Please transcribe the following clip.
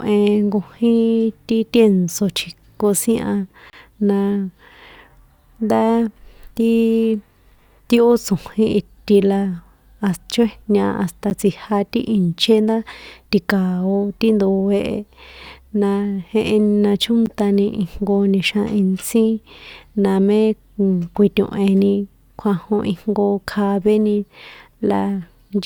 nkín ti tèntso̱ tji̱ko sin a na, ndá tiiii, ti ó tso̱jín iti la ast chójña hasta tsijia ti ìnché ndá ti̱kao̱ ti ndoe̱ a, na jeheni na chóna̱ni ijnko nia̱xjan intsí namé kuiṭo̱heni kjuanjon ijnko kjavéni la